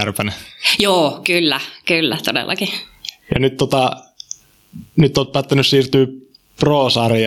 Joo, kyllä, kyllä, todellakin. Ja nyt, tota, nyt olet päättänyt siirtyä Pro-sarjaan.